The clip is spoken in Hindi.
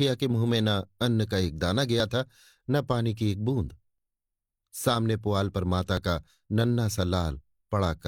के मुंह में न अन्न का एक दाना गया था न पानी की एक बूंद सामने पुआल पर माता का नन्ना सा लाल पड़ा